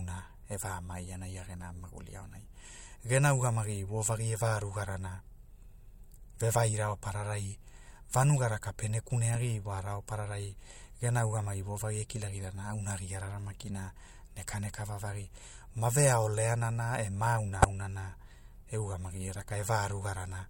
auna, e va maaina ia gena maguli, aonai. Gena ugamagi wo vagi e va rugarana, ve vai raopararai, vanuga raka pene kune agi iwa raopararai, vanuga raka pene kune agi iwa raopararai gena ugamagi wovagi e kilagirana auna a giarana makina neka neka vavagi, ma veaoleana na e ma aunaaunana e ugamagi. e raka e va rugarana,